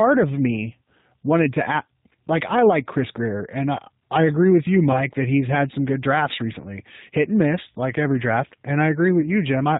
part of me wanted to act, like I like Chris Grier and I, I agree with you, Mike, that he's had some good drafts recently, hit and miss, like every draft. And I agree with you, Jim. I